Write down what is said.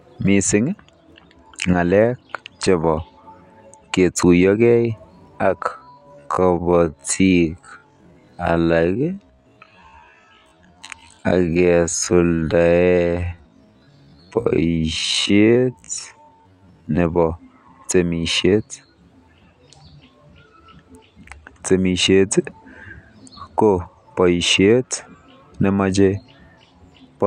mising ng'alek chebo ketuiyokei ak kobotik alak akesuldae boisiet nebo temisiet. Temisiet ko boisiet nemache